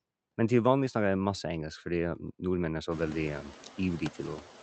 Men til vanlig snakker jeg masse engelsk, fordi nordmenn er så veldig ivrig til å